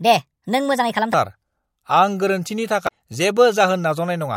दे, नों मोजाङै खालामथार। आं गोरोन्थिनि थाखाय जेबो जाहोन नाजावनाय नङा।